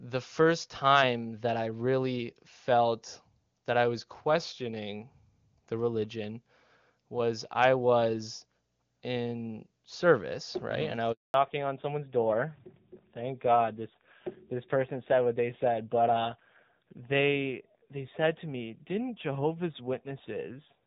the first time that I really felt that I was questioning the religion was I was in service, right? Mm-hmm. And I knocking on someone's door. Thank God this this person said what they said, but uh they they said to me, Didn't Jehovah's Witnesses